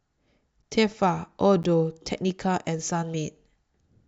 Tefal Audio Technica and Sunmaid